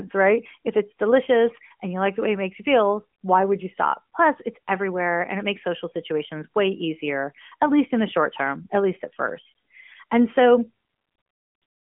right? If it's delicious and you like the way it makes you feel, why would you stop? Plus, it's everywhere and it makes social situations way easier, at least in the short term, at least at first. And so